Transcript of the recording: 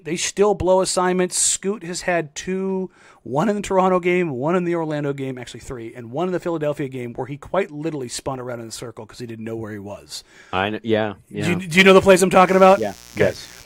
They still blow assignments. Scoot has had two, one in the Toronto game, one in the Orlando game, actually three, and one in the Philadelphia game where he quite literally spun around in a circle because he didn't know where he was. I know, yeah. yeah. Do, you, do you know the place I'm talking about? Yeah. Yes.